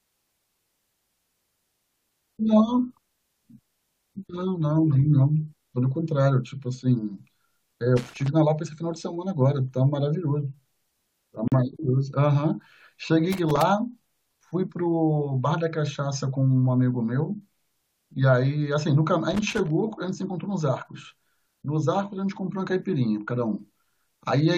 Não, não, não, nem não. Pelo contrário, tipo assim, é, eu estive na Lapa esse final de semana agora, tá maravilhoso. Tá maravilhoso. Aham. Cheguei lá, fui pro Bar da Cachaça com um amigo meu, e aí, assim, no, cam- a gente chegou, a gente se encontrou nos Arcos. Nos Arcos a gente comprou uma caipirinha, cada um. Aí a